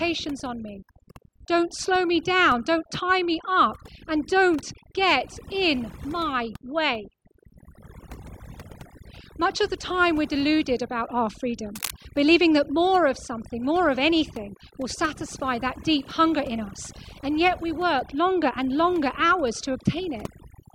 limitations on me. Don't slow me down. Don't tie me up. And don't get in my way. Much of the time, we're deluded about our freedom, believing that more of something, more of anything, will satisfy that deep hunger in us. And yet, we work longer and longer hours to obtain it.